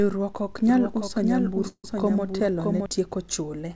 riwruok ok nyal uso nyamburko motelo ne tieko chule